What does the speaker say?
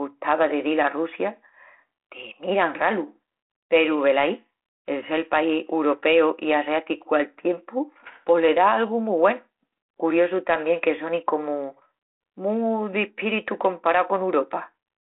gustava de dil a Russia te miran ralu. Peru, velaí, el sel país uropeu i asiáticu al tiempu, pos le da algu mu güenu. Curiosu tamién que sonin comu mu d'espíritu comparau con Uropa.